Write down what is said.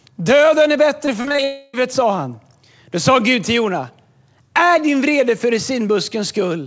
Döden är bättre för mig livet, sa han. Då sa Gud till Jona, är din vrede för resinbuskens skull